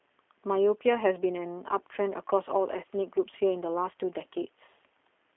myopia has been on an uptrend across all ethnic groups here in the last two decades